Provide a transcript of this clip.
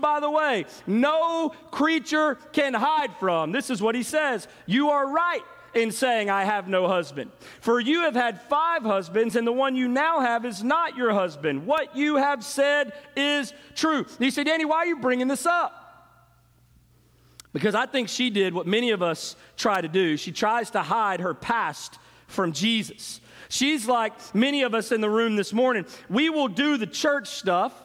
by the way, no creature can hide from. This is what he says You are right in saying, I have no husband. For you have had five husbands, and the one you now have is not your husband. What you have said is true. And you say, Danny, why are you bringing this up? Because I think she did what many of us try to do. She tries to hide her past from Jesus. She's like many of us in the room this morning. We will do the church stuff.